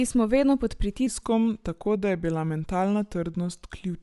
smo vedno pod pritiskom, tako da je bila mentalna trdnost ključna.